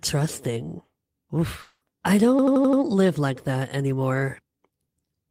trusting. Oof. I don't live like that anymore.